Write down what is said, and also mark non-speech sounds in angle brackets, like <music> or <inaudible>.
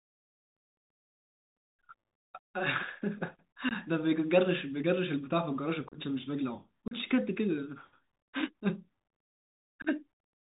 ايه <laughs> ده بيجرش بيجرش البتاع في الجراج الكوتش مش بيجلعه كوتش كات كده